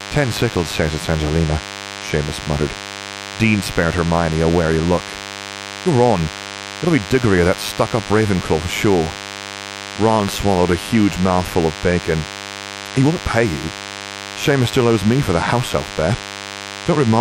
Ten sickles says it's Angelina, Seamus muttered. Dean spared Hermione a wary look. You're on, It'll be Diggory, or that stuck-up Ravenclaw, for sure. Ron swallowed a huge mouthful of bacon. He won't pay you. Seamus still owes me for the house elf bet. Don't remind